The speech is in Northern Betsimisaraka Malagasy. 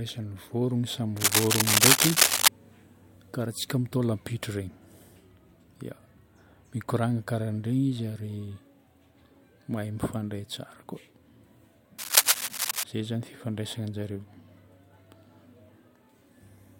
vorogno samby vorogno ndraiky karaha antsika mitôlampitro zagny. Ya. Mikoragno karaha regny izy ary mahay mifandray tsara koa e. Zay zany fifandraisan zareo.